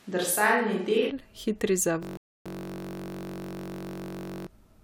Drsalni del, hitri zavoji,